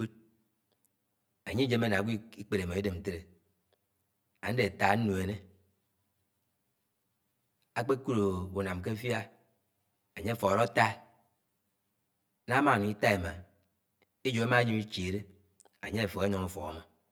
ébót añye ýém̃e na agwo ikpélé imó idẽm ñtelẽ añdé átá nnueñe, akpékat uñãm ke afia ánye áfọlọ ata. Idatlia ámá áchidé añye áféhé anyoñg ufọk ámó